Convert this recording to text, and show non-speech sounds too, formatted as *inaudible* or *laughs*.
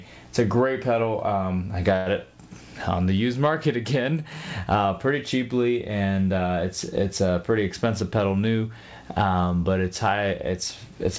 It's a great pedal. Um, I got it on the used market *laughs* again, uh, pretty cheaply, and uh, it's it's a pretty expensive pedal new, um, but it's high it's it's